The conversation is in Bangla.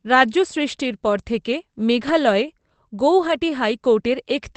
রাজ্য সৃষ্টির পর থেকে মেঘালয়ে গৌহাটি হাইকোর্টের